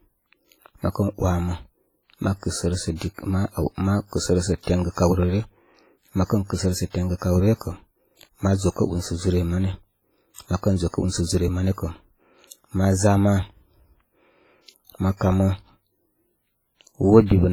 Mə kən wamə. Ma kɨsərə sə̀ dik ma àw, ma kɨsərə sə̀ təŋgə kaw rə ryə. Məkən kɨsərə sə teŋgə kaaw rə ryə kə, ma ʒokə ùnsə̀ ʒùre’ mane. Ma ʒokə únsə̀ ʒure’ mane. Ma ʒokə unsə̀ ʒìre mane kə’. Ma ʒa ma, ma kamə wor bibə